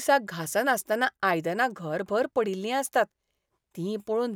दिसा घासनासतना आयदनां घरभर पडिल्लीं आसतात तीं पळोवन